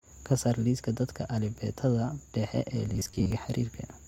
ka saar liiska dadka alifbeetada dhexe ee liiskayga xiriirka